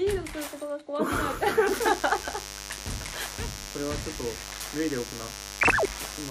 これはちょっと脱いでおきます今